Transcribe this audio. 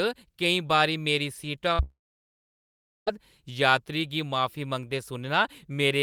च केईं बारी मेरी सीटा बाद यात्री गी माफी मंगदे सुनना मेरे